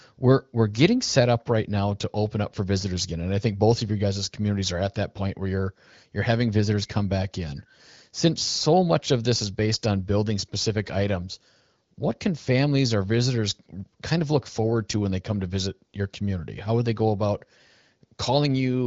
we're we're getting set up right now to open up for visitors again. And I think both of you guys' communities are at that point where you're you're having visitors come back in. Since so much of this is based on building specific items, what can families or visitors kind of look forward to when they come to visit your community? How would they go about calling you